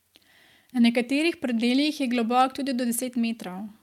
Na nekaterih predelih je globok tudi do deset metrov.